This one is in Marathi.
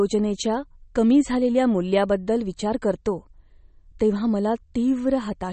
योजनेच्या कमी झालेल्या मूल्याबद्दल विचार करतो तेव्हा मला तीव्र हताशा